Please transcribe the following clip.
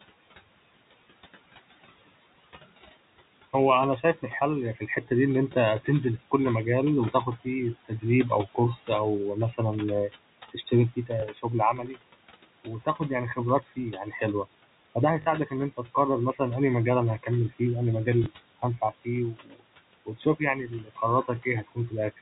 هو انا شايف الحل في الحته دي ان انت تنزل في كل مجال وتاخد فيه تدريب او كورس او مثلا تشتغل فيه تا- شغل عملي وتاخد يعني خبرات فيه يعني حلوه فده هيساعدك ان انت تقرر مثلا انهي مجال انا هكمل فيه وانهي مجال هنفع فيه و... وتشوف يعني ال- قراراتك ايه هتكون في الاخر